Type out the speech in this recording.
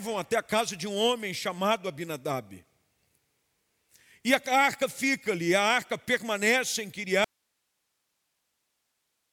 até a casa de um homem chamado Abinadab. E a arca fica ali, a arca permanece em Kiriat